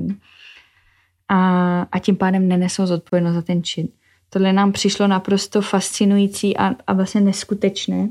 A, a tím pádem nenesou zodpovědnost za ten čin. Tohle nám přišlo naprosto fascinující a, a vlastně neskutečné.